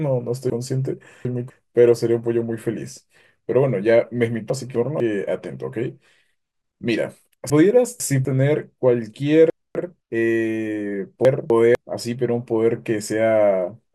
No, no estoy muy consciente, pero sería un pollo muy feliz. Pero bueno, ya es mi turno, así que atento, ¿ok? Mira, si pudieras tener cualquier eh, poder, así, pero un poder que sea